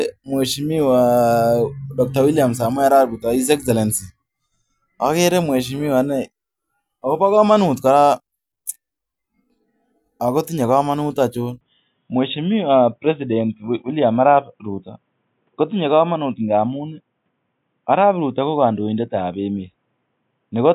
mweshiwa William samei arap bruto bokomonut aichon mweshimiwa wilia arap ruto kotinge komonut ngamun arap ruto ko kondoindet tab emet